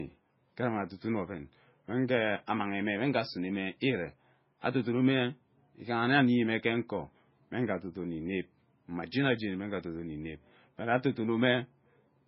aghagama dotowo oven uege mahime wegee asuneme iree atoneme igatoo atoo ebe ato uto ovai haha nne animime ge uko oven uga toto inep mma jeni jeni, maghe toonyo inep ntak atonome